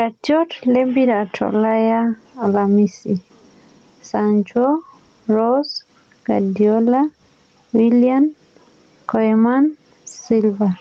Iratiot lempira tolaya alamisi: Sancho, Rose, Guardiola, Willian, koeman, Silva